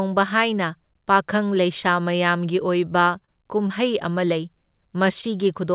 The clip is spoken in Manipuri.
ꯆꯣꯡꯕ ꯍꯥꯏꯅ ꯄꯥꯈꯪ ꯂꯩꯁꯥ ꯃꯌꯥꯝꯒꯤ ꯑꯣꯏꯕ ꯀꯨꯝꯍꯩ ꯑꯃ ꯂꯩ, ꯃꯁꯤꯒꯤ